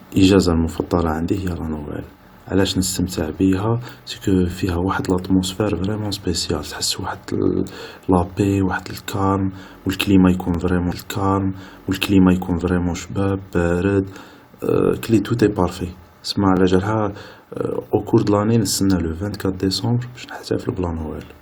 الإجازة المفضلة عندي هيا لانوال علاش نستمتع بيها باسكو فيها وحد الاتموسفار فريمون سبيسيال تحس وحد لابي وحد الكالم و الكليما يكون فريمون شباب بارد كلي تو ابارفي تسما على جالها او كور دو لاني نستنا لو فانت كات ديسمبر باش نحتفل ب لانوال